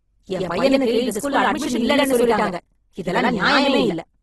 என் பையனுக்கு இந்த ஸ்கூல்ல அட்மிஷன் இல்லைன்னு சொல்லிட்டாங்க. இதெல்லாம் நியாயமே இல்ல‌